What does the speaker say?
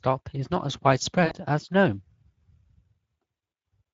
desktop is not as widespread as gnome.